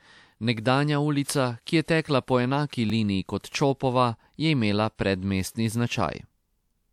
Nekdanja ulica, ki je tekla po enaki liniji kot Čopova, je imela predmestni značaj.